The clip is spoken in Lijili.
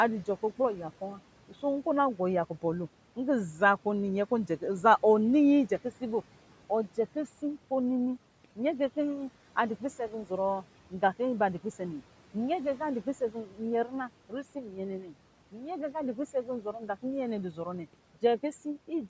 adɔ jɔɔ kɔ kplɔ yakɔ wa nkɔ ɔnagɔ ya kupɔ lo nkɔ zakɔ ɔninyɛ ijɛ kisi ɔ wɔ jɛ kisi kɔ nini nyɛkɛkɔ nyɛ kɛ kɔ adɔ pisɛ kɔ no rə nga kɔ adɔ pisɛ nɛ nyɛ kɛ kɔ adɔ pisɛ kɔ nyɛrina risi minyɛ nɛ ne jɛ kisi ijɛ